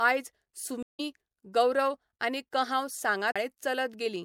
आयज, सुमी, गौरव आनी कहांव सांगातान शाळेंत चलत गेलीं.